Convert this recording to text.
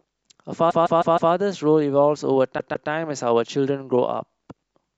a father's role evolves over time as our children grow up